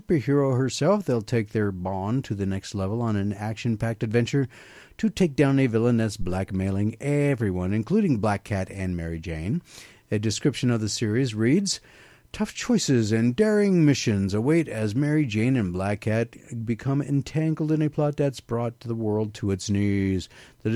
superhero herself, they'll take their bond to the next level on an action packed adventure to take down a villain that's blackmailing everyone, including Black Cat and Mary Jane. A description of the series reads Tough choices and daring missions await as Mary Jane and Black Cat become entangled in a plot that's brought the world to its knees. The